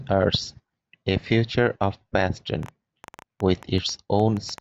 Arts are a feature of Paston with its own